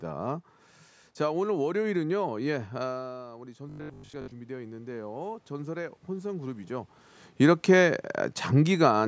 듭니다. 자, 오늘 월요일은요, 예, 아, 우리 전설의 고수 시간 준비되어 있는데요. 전설의 혼성 그룹이죠. 이렇게 장기간,